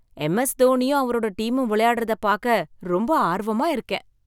MS. தோனியும் அவரோட டீமும் விளையாடறத பாக்க ரொம்ப ஆர்வமா இருக்கேன்.